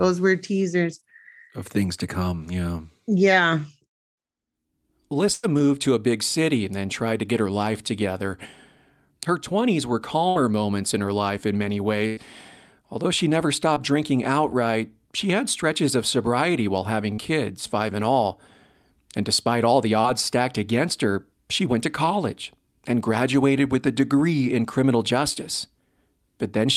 Those were teasers of things to come. Yeah. Yeah. Lissa moved to a big city and then tried to get her life together. Her 20s were calmer moments in her life in many ways. Although she never stopped drinking outright, she had stretches of sobriety while having kids, five in all. And despite all the odds stacked against her, she went to college and graduated with a degree in criminal justice. But then she